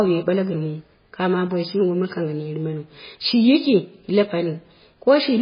ye ɓala gɨn muu kaame amboi shimi woi mɨn kang ner maniu shi yiki lapani ko shi